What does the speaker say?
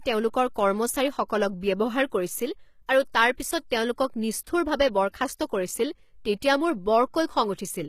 তেওঁলোকৰ কৰ্মচাৰীসকলক ব্যৱহাৰ কৰিছিল আৰু তাৰ পিছত তেওঁলোকক নিষ্ঠুৰভাৱে বৰ্খাস্ত কৰিছিল তেতিয়া মোৰ বৰকৈ খং উঠিছিল।